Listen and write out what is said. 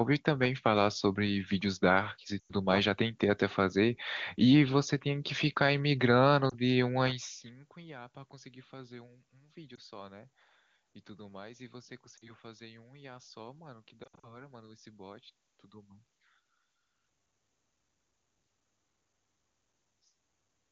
ouvi também falar sobre vídeos darks e tudo mais, já tentei até fazer, e você tem que ficar imigrando de uma em cinco 5 a pra conseguir fazer um, um vídeo só, né? E tudo mais, e você conseguiu fazer em um I a só, mano, que da hora, mano, esse bot, tudo mais.